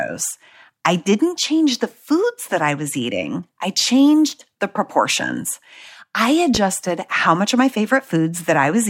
I didn't change the foods that I was eating, I changed the proportions. I adjusted how much of my favorite foods that I was